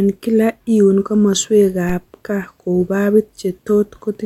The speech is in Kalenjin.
Eng' kila iuun komoswek ab kaa kouu baabit, chetot kotinye